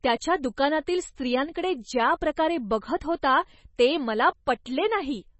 त्याच्या दुकानातील स्त्रियांकडे ज्या प्रकारे बघत होता, ते मला पटले नाही.